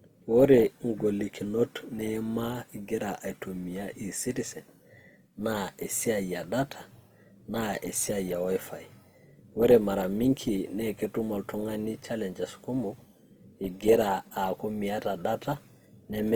Ore igolikinot niima igra aitumia CS[e-citiz]CS naa esiai e CS[data]CS naa esiai e CS[WI-FI]CS ore mara mingi naa ketum oltung'ani challanges kumok igira aaku miata CS[data]CS nigira aaku